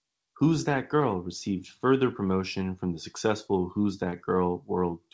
"Who's That Girl" received further promotion from the successful Who's That Girl World